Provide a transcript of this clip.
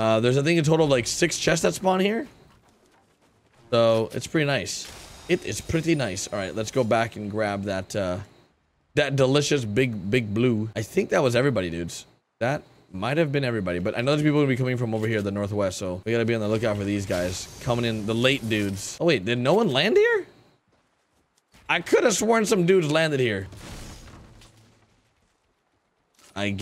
Uh, there's, I think, a total of like six chests that spawn here. So it's pretty nice. It is pretty nice. All right, let's go back and grab that. Uh, that delicious big, big blue. I think that was everybody, dudes. That might have been everybody, but I know there's people gonna be coming from over here, the northwest, so we gotta be on the lookout for these guys. Coming in, the late dudes. Oh wait, did no one land here? I could have sworn some dudes landed here. I